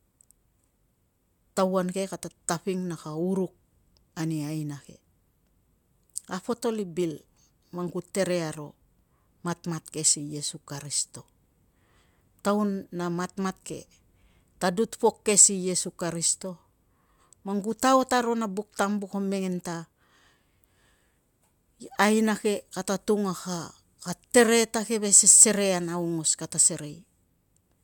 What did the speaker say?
Tauan ke kata taping na ka uruk ani aina ke. Apotol i bil man ku tere aro, matmat ke si iesu karisito, taun a matamat ke, tadut pok ke si iesu karisito, man ku taot aro na buk tambu ko mengen ta aina ke kata tung na ka tere ta keve sersereian aongos kata serei,